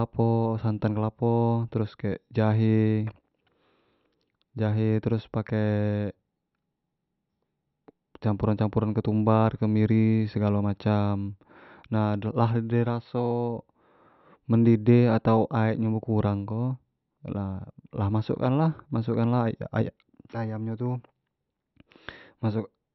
kelapo, santan kelapo, terus kek jahe jahe, terus kek pake campuran campuran ketumbar, kemiri segalo macam, lah di raso mendidih atau aek nyo bekurang ko, lah masuk kan lah masuk kan lah a- a- ayam, ayam nyo tu masu-